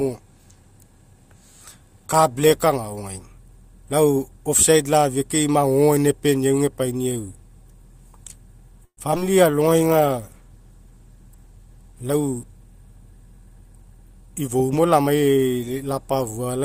car black agaogai lau off- side lafia kai magogo gaina epeniau aga epainiau, famili alogai aga lau ifoumo lamai lapafua. Lau